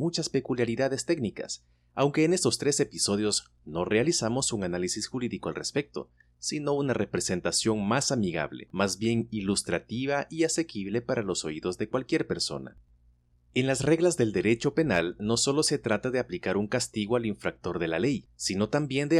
muchas peculiaridades técnicas, aunque en estos tres episodios no realizamos un análisis jurídico al respecto, sino una representación más amigable, más bien ilustrativa y asequible para los oídos de cualquier persona. En las reglas del derecho penal no solo se trata de aplicar un castigo al infractor de la ley, sino también de